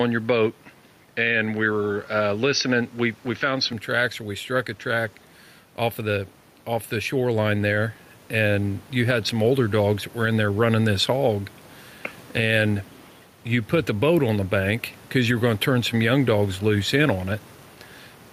on your boat and we were uh, listening we we found some tracks or we struck a track off of the off the shoreline there and you had some older dogs that were in there running this hog and you put the boat on the bank because you're going to turn some young dogs loose in on it.